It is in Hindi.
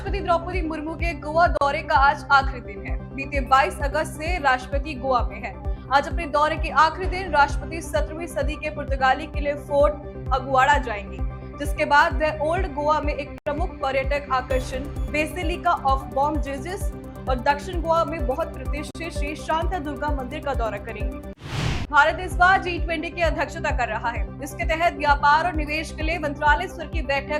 राष्ट्रपति द्रौपदी मुर्मू के गोवा दौरे का आज आखिरी दिन है बीते 22 अगस्त से राष्ट्रपति गोवा में है आज अपने दौरे के आखिरी दिन राष्ट्रपति सत्रहवीं सदी के पुर्तगाली किले फोर्ट अगुआड़ा जाएंगे जिसके बाद वह ओल्ड गोवा में एक प्रमुख पर्यटक आकर्षण बेसिलिका ऑफ बॉम जेजिस और दक्षिण गोवा में बहुत प्रतिष्ठित श्री शांता दुर्गा मंदिर का दौरा करेंगे भारत इस बार जी ट्वेंटी की अध्यक्षता कर रहा है इसके तहत व्यापार और निवेश के लिए मंत्रालय स्तर की बैठक